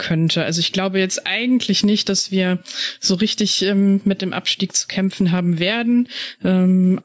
könnte. Also ich glaube jetzt eigentlich nicht, dass wir so richtig ähm, mit dem Abstieg zu kämpfen haben werden. Ähm,